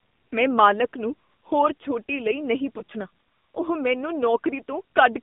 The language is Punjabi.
ਮੈਂ ਮਾਲਕ ਨੂੰ ਹੋਰ ਛੋਟੀ ਲਈ ਨਹੀਂ ਪੁੱਛਣਾ। ਉਹ ਮੈਨੂੰ ਨੌਕਰੀ ਤੋਂ ਕੱਢ